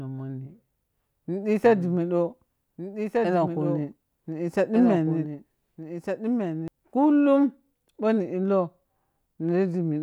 mhonni ni ɗhiti dhimmi ɗono elehkuni ni ɗhita ɗhimme ni kullum ɓho ni ni illow niri ɗhimmi